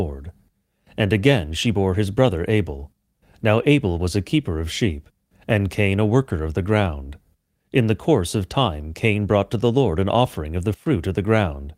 Lord. And again she bore his brother Abel. Now Abel was a keeper of sheep, and Cain a worker of the ground. In the course of time Cain brought to the Lord an offering of the fruit of the ground.